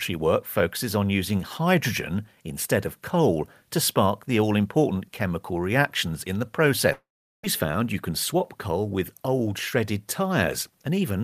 work focuses on using hydrogen instead of coal to spark the all important chemical reactions in the process. She's found you can swap coal with old shredded tyres and even